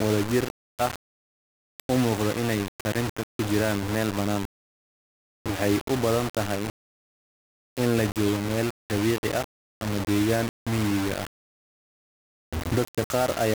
ah umuqda inaay kujiraan wax karin ama deegan miiga